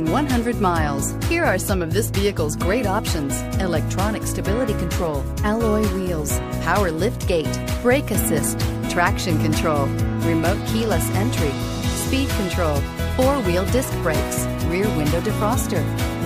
100 miles. Here are some of this vehicle's great options. Electronic stability control, alloy wheels, power lift gate, brake assist, traction control, remote keyless entry, speed control, four-wheel disc brakes, rear window defroster,